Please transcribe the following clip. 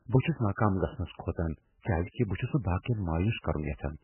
بہٕ چھٗس ناكام گژھنس كھوژان کیازِ كہِ بہٕ چھس نہٕ باقین مایوس کرٗن یژھان۔